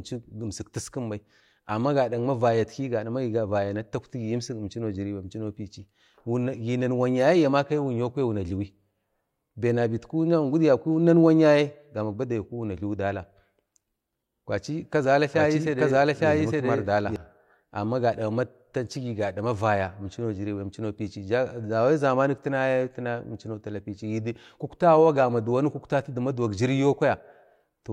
imchu imsik tiskinbai, amma gadak vayatki gadak ma gi gavaya imchinau pichi, gi nanaywan yaye ya makayan wuna jlibi ne nabitku, ngudiyakwai nanwan yaye gamak badait kuwun wuna wuna jlibi dala, kwachi kazala tlayaye ya jlimi kimar dala, amma mama gada atu tauchigi gadak vaya inchau pichi, imchinau jiribai dawa izamanik tina yaye imchnau pichi kuktawa gama kuktawa gama kuktatu di maduwa jira kwaya